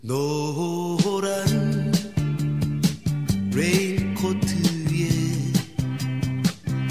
노란 레인코트에